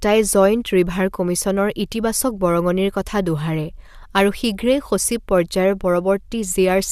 নেতাই joint river কমিশ্যনৰ ইতিবাচক বৰঙণিৰ কথা দোহাৰে আৰু শীঘ্ৰেই সচিব পৰ্যায়ৰ পৰৱৰ্তী জেআৰচি